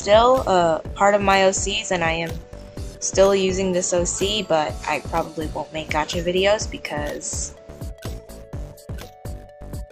still a uh, part of my OCs, and I am still using this OC, but I probably won't make Gacha videos because